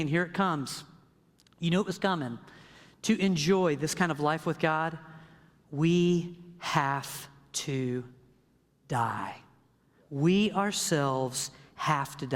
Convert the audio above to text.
and here it comes. You knew it was coming. To enjoy this kind of life with God, we have to die. We ourselves have to